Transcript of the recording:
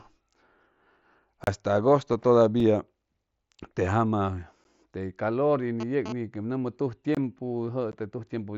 hasta agosto te jama te calor y ni yeg ni quem nʉmʉ tuj tiempu jʉʉ te tuj tiempu